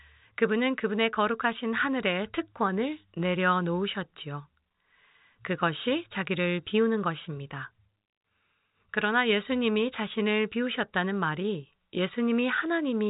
그분은 그분의 거룩하신 하늘의 특권을 내려놓으셨지요. 그것이 자기를 비우는 것입니다. 그러나 예수님이 자신을 비우셨다는 말이 예수님이 하나님이